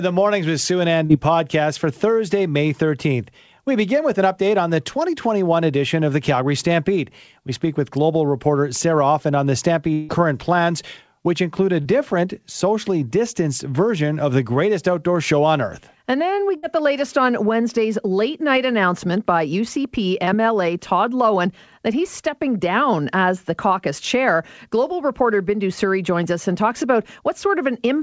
the Mornings with Sue and Andy podcast for Thursday, May 13th. We begin with an update on the 2021 edition of the Calgary Stampede. We speak with global reporter Sarah Offin on the Stampede's current plans, which include a different, socially distanced version of the greatest outdoor show on earth. And then we get the latest on Wednesday's late night announcement by UCP MLA Todd Loewen that he's stepping down as the caucus chair. Global reporter Bindu Suri joins us and talks about what sort of an impact